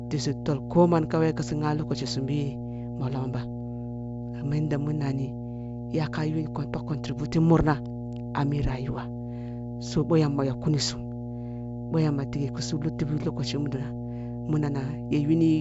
ɗisu tol koman kurisu gha lokachi sum ъi mollong ba, kaman yada mun nani ya ka pag contributing murna ami rayuwa, so ъo yamba yakkuni sum, ъo yamba tige kusu lutubi lokach udo na unana mu yuni